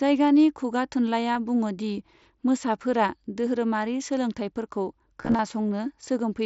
जायगानि खुगाथुनलाया बुङोदि मोसाफोरा दोहोरोमारि सोलोंथायफोरखौ खोनासंनो सोगोमफैदोंमोन।